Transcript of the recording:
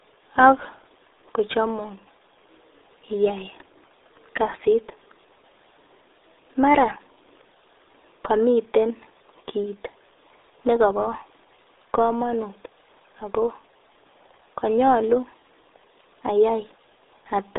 1ak kochamun iyai kasit mara kamiten kit nekaba kamanut ako kanyalu ayai atar